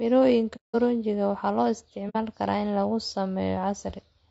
Mirooyinka oranji waxaa loo isticmaali karaa in lagu sameeyo casiir.